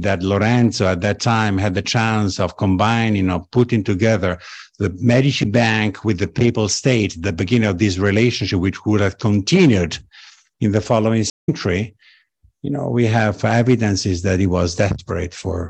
that Lorenzo at that time had the chance of combining or putting together the Medici Bank with the papal state, the beginning of this relationship, which would have continued in the following century you know, we have evidences that he was desperate for